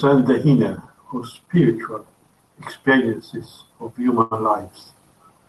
the inner, or spiritual, experiences of human lives.